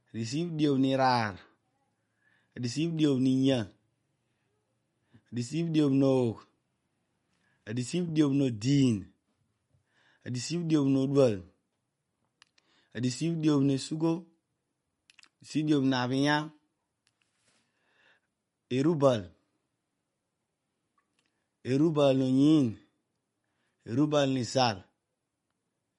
Adisibh diobh niiraar adisibh diobh niiy adisibh diobh noogh adisibh diobh nodiin adisibh dio noodual adisibh diobh needugh adiibh diobh naabhenya eruba erubal nooyiin erubal niizal